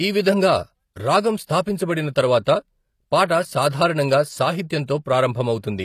ఈ విధంగా రాగం స్థాపించబడిన తరువాత, పాట సాధారణంగా సాహిత్యంతో ప్రారంభమవుతుంది.